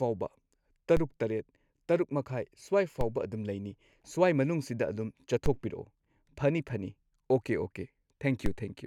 ꯐꯥꯎꯕ ꯇꯔꯨꯛ ꯇꯔꯦꯠ ꯇꯔꯨꯛ ꯃꯈꯥꯏ ꯁ꯭ꯋꯥꯢꯐꯥꯎꯕ ꯑꯗꯨꯝ ꯂꯩꯅꯤ ꯁ꯭ꯋꯥꯏ ꯃꯅꯨꯡꯁꯤꯗ ꯑꯗꯨꯝ ꯆꯠꯊꯣꯛꯄꯤꯔꯛꯑꯣ꯫ ꯐꯅꯤ ꯐꯅꯤ ꯑꯣꯀꯦ ꯑꯣꯀꯦ ꯊꯦꯡꯀ꯭ꯌꯨ ꯊꯦꯡꯀ꯭ꯌꯨ